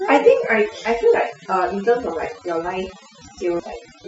I think I I feel like uh in terms of like your life skills like your